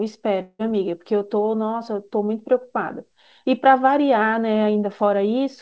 espero, amiga? Porque eu tô, nossa, eu tô muito preocupada. E para variar, né, ainda fora isso,